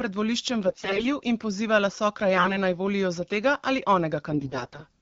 pred voliščem v Celju in pozivala sokrajane, naj volijo za tega ali onega kandidata?